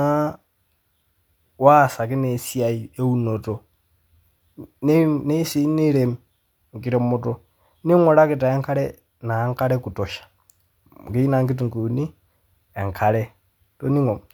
naa oasaki naa esiai eunoto neyeu sii neitei nkiremoto, neing'uraki taa enkare, enkare e kutosha amu keyeu naa nkitunguuni enkare itining'o,